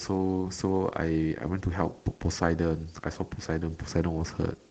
also so I went to help Poseidon I saw Poseidon Poseidon was hurt